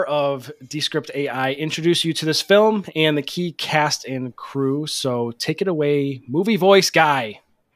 of Descript AI introduce you to this film and the key cast and crew. So take it away, movie voice guy.